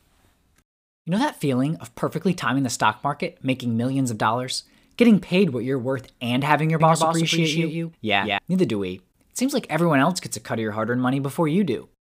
You know that feeling of perfectly timing the stock market, making millions of dollars, getting paid what you're worth, and having your boss appreciate you? Yeah, neither do we. It seems like everyone else gets a cut of your hard earned money before you do.